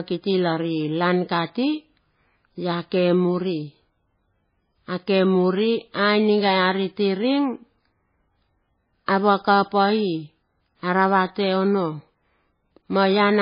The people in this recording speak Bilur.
kiti lar ilan kati, ake muri, ake muri aninga ariti ring, ava kapai, aravate ono maia